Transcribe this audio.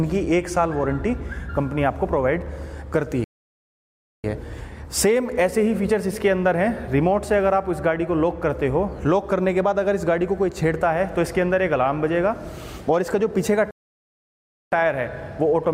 इनकी एक साल वारंटी कंपनी आपको प्रोवाइड करती है सेम ऐसे ही फीचर्स इसके अंदर हैं रिमोट से अगर आप इस गाड़ी को लॉक करते हो लॉक करने के बाद अगर इस गाड़ी को कोई छेड़ता है तो इसके अंदर एक अलार्म बजेगा और इसका जो पीछे का टायर है वो